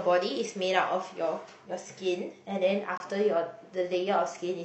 body is made up of your your skin and then after your the layer of skin